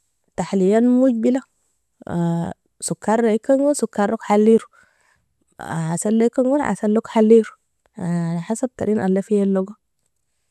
Tahlian mojbela skoraikangon sokarlog haliro, asalaikangon asalog haliro alahasab tarin alafinogo.